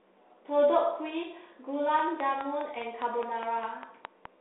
Deodeok Gui Gulab Jamun and Carbonara